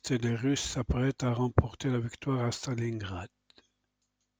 les Russes s'apprêtent à remporter la victoire à Stalingrad.